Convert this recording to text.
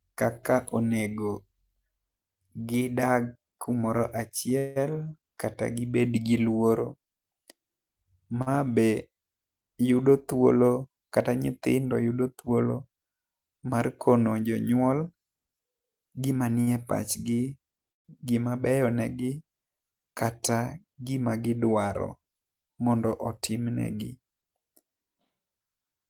kaka onego gi dag kumoro achiel kata gi bed gi luoro. Ma be yudo thuolo kata nyithindo yudo thuolo mar kono jonyuol gi ma ni e pach gi, ma beyo ne gi kata gi ma gi dwaro, mondo otim ne gi.